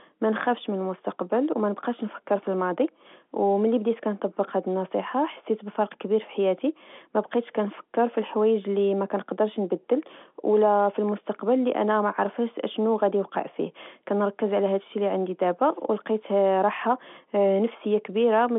منخافش من المستقبل ومنبقاش نفكر فالماضي، أو ملي بديت كنطبق هاد النصيحة، حسيت بفرق كبير فحياتي. مبقيتش كنفكير فلحوايج اللي ما قدرتش نبدل، ولا فالمستقبل اللي أنا ما عرفاش شنو غادي يوقع فيه، كنركز على هاد الشي لعندي دابا ألقيت راحة نفسية كبيرة